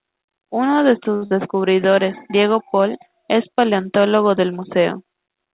Uno de sus descubridores, Diego Pol, es paleontólogo del museo.